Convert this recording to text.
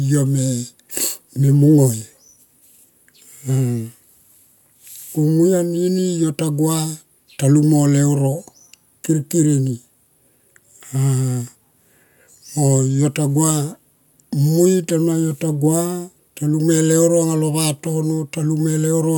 yo me mung oi. Kumui anini yo ta gua ta lung mo leuro kirkir eni ah mo yo ta gua mui tamlanga yotagua ta lung mo e leuro anga le vatono anga